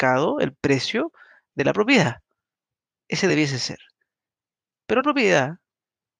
mercado, el precio de la propiedad. Ese debiese ser. Pero propiedad